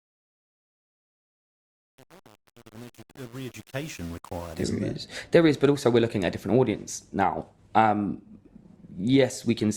sorts of social problems. I mean, there's almost a sort of an edu- a re education required, is isn't there? Is. There is, but also we're looking at a different audience now. Um, yes, we can